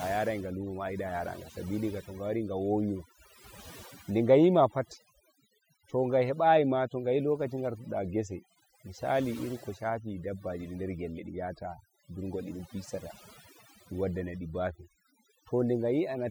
yarai ga lumo ma a yiɗa njara ga sabili to ga wari ga wowi ma de ga yima pat to ga heɓai ma to ga yi lokaci gartuda ngese misali mi ko shafi dabbaji ɗi nder gelle di jata ndurgol fissata ɗum wadda nai ɗi bafe to de ga yi a